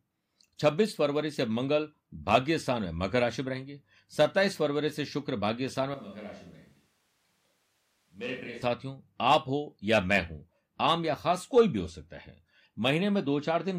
26 फरवरी से मंगल भाग्य स्थान में मकर राशि में रहेंगे 27 फरवरी से शुक्र भाग्य स्थान में मकर राशि में रहेंगे मेरे प्रिय साथियों आप हो या मैं हूं आम या खास कोई भी हो सकता है महीने में दो चार दिन